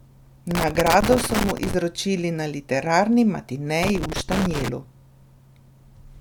Nagrado so mu izročili na literarni matineji v Štanjelu.